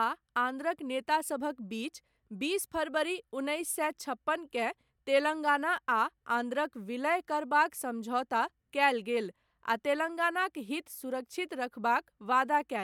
आन्ध्रक नेतासभक बीच, बीस फरवरी उन्नैस सए छप्पनकेँ, तेलङ्गाना आ आन्ध्रक विलय करबाक समझौता कयल गेल आ तेलङ्गानाक हित सुरक्षित रखबाक वादा कयल